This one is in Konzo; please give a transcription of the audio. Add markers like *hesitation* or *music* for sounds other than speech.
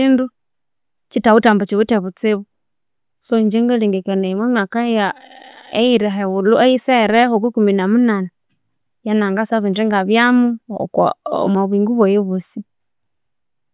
ekindu kithawithe ambu kiwithe obutsibu, so ingye ngalhengekanaya ya *hesitation* omwa myaka eya ighiri ahighulhu eyiseghereho okwi kumi na munani ya nangasaba indi inabyamu okwa obuyingo bwaghe obwosi.